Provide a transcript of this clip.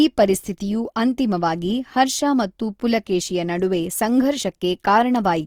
ಈ ಪರಿಸ್ಥಿತಿಯು ಅಂತಿಮವಾಗಿ ಹರ್ಷ ಮತ್ತು ಪುಲಕೇಶಿಯ ನಡುವೆ ಸಂಘರ್ಷಕ್ಕೆ ಕಾರಣವಾಯಿತು.